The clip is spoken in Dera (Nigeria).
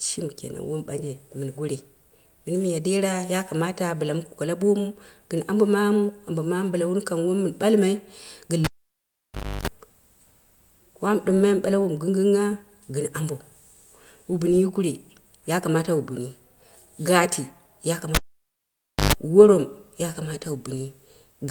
shimi kenan wona bangje mɨn gorei mini miya dera ya kamata bɨla mu kuke labomu gɨn ambo mamnu, ambo mamu bɨla wun kangha wom mɨn ɓalmal gɨn wamu ɗimmai mu ɓae wom ginggingha gɨn ambou, wu bin yi kure, ya kamata wu bini, gati ya kamata worom ya kamata wu bɨni,